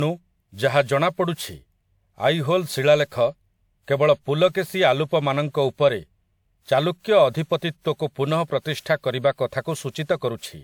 ଯାହା ଜଣାପଡ଼ୁଛି, ଆଇହୋଲ ଶିଳାଲେଖ କେବଳ ପୁଲକେଶୀ ଆଲୁପମାନଙ୍କ ଉପରେ ଚାଲୁକ୍ୟ ଅଧିପତିତ୍ୱକୁ ପୁନଃପ୍ରତିଷ୍ଠା କରିବା କଥାକୁ ସୂଚିତ କରୁଛି ।